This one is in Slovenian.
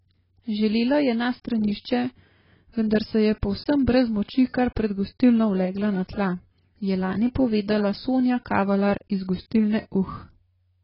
Želela je na stranišče, vendar se je povsem brez moči kar pred gostilno ulegla na tla, je lani povedala Sonja Kavalar iz gostilne Uh.